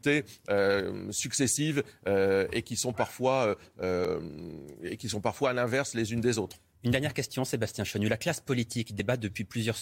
euh, successives et qui sont parfois, et qui sont parfois à l'inverse les unes des autres. Une dernière question, Sébastien Chenu. La classe politique débat depuis plusieurs